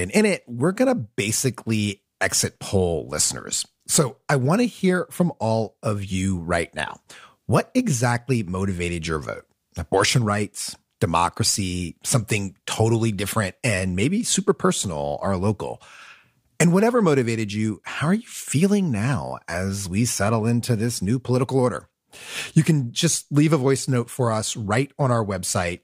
and in it, we're going to basically exit poll listeners. So I want to hear from all of you right now. What exactly motivated your vote? Abortion rights, democracy, something totally different, and maybe super personal or local. And whatever motivated you, how are you feeling now as we settle into this new political order? You can just leave a voice note for us right on our website.